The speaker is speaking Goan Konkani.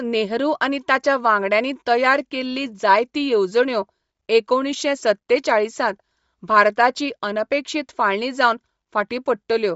नेहरू आनी ताच्या वांगड्यांनी तयार केल्लीं जायतीं येवजण्यो एकुणीश्शें सत्तेचाळीस त भारताची अनपेक्षीत फाळणी जावन फाटीं पडटल्यो.